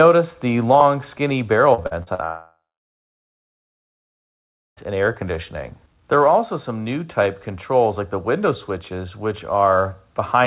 notice the long, skinny barrel vents on and air conditioning. There are also some new type controls like the window switches, which are behind